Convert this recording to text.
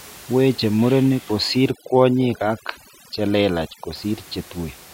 Weche murenik kosir kwonyik ak chelelach kosir chetueen